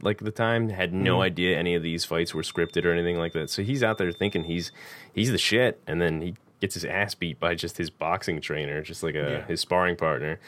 like the time had no mm idea any of these fights were scripted or anything like that. So he's out there thinking he's he's the shit, and then he gets his ass beat by just his boxing trainer, just like a yeah. his sparring partner,